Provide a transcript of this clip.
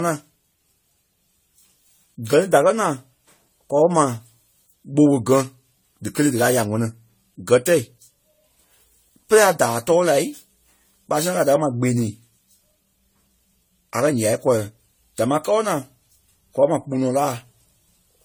ŋánaa. Gɛ ni da kɛ̀ naa kwa kɛ ma ɓɔfɔgã díkelee díkaa a ya ŋɔni gɛtɛ. Pere a daa tɔɔ lai ɓa sɛŋ gaa da kɛ̀ ma gbeniŋ a kɛ̀ ǹyai kɔlɔ. Damaa kɔɔ naa kwa ma gbumɔ-laa